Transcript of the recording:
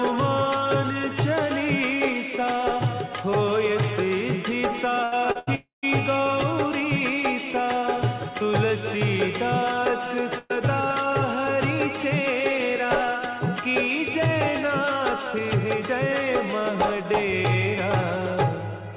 हनुमान चालीसा होय सिद्धि साखी गौरी सा तुलसीदास सदा जय महडेरा